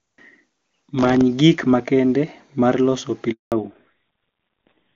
many gik makende mar loso pilau